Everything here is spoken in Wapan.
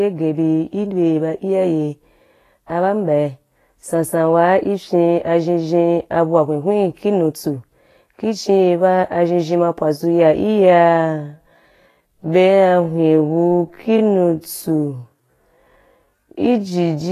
achegen bi be ba iyaye a ba mbai sansan wa i fyen a ba shenshen abu wa hwen hwen ki nutsu ki chin ye ba a shenshen ma pwazu yaki yaa be na hwen bu ki nutsu i jiji